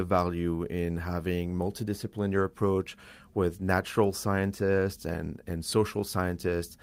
value in having multidisciplinary approach with natural scientists and, and social scientists,